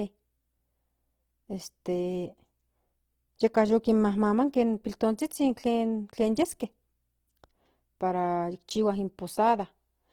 este yeka yu mamanke in pipiltonzhizhin tlen yesque para ikchihuas in posada